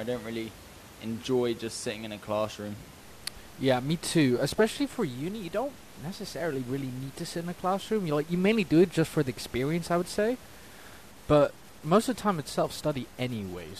don't really enjoy just sitting in a classroom. Yeah, me too. Especially for uni, you don't necessarily really need to sit in a classroom. You like you mainly do it just for the experience, I would say. But most of the time, it's self study anyway,